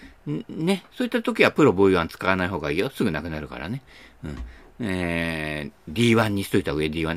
ね、そういった時はプロ V1 使わない方がいいよ。すぐなくなるからね。うん。えー、D1 にしといた上、D1